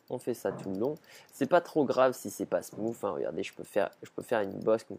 on fait ça tout le long. C'est pas trop grave si c'est pas smooth. Hein. Regardez, je peux, faire, je peux faire une bosse